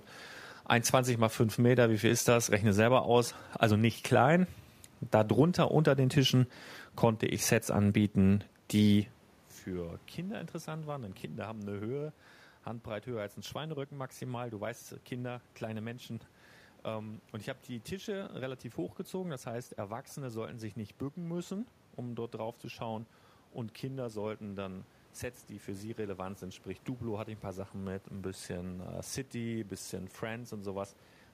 1,20 mal fünf Meter. Wie viel ist das? Rechne selber aus. Also nicht klein, Darunter unter den Tischen konnte ich Sets anbieten, die für Kinder interessant waren, denn Kinder haben eine Höhe, Handbreit höher als ein Schweinerücken maximal. Du weißt, Kinder, kleine Menschen. Ähm, und ich habe die Tische relativ hochgezogen, das heißt, Erwachsene sollten sich nicht bücken müssen, um dort drauf zu schauen. Und Kinder sollten dann Sets, die für sie relevant sind, sprich Duplo hatte ich ein paar Sachen mit, ein bisschen äh, City, bisschen Friends und sowas,